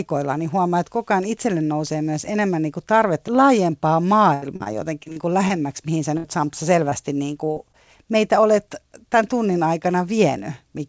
paikoilla, niin huomaa, että koko ajan itselle nousee myös enemmän niin tarvetta laajempaa maailmaa jotenkin niin lähemmäksi, mihin sä nyt Sampsa selvästi niin kuin meitä olet tämän tunnin aikana vienyt, mikä